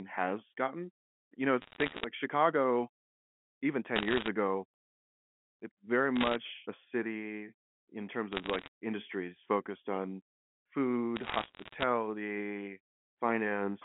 has gotten. You know, think like Chicago, even 10 years ago, it's very much a city in terms of like industries focused on food, hospitality, finance,